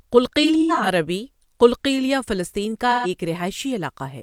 Qalqilya عربی Qalqilya فلسطین کا ایک رہائشی علاقہ ہے۔